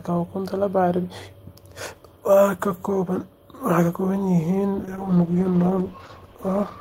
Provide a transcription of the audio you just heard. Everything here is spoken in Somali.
ukunta la bacriimin waaxa kakowayihin iiyago wali nol oo